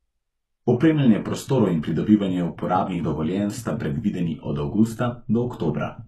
Opremljanje prostorov in pridobivanje uporabnih dovoljenj sta predvideni od avgusta do oktobra.